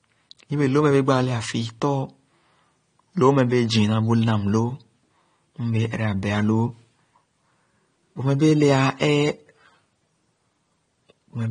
yibe lóóme béé gbáã le-afiitor. Loome bée ziina bu ŋamloo; mm béé éré abɛ-alóó. Bu-me béé le-aa éé; bu-me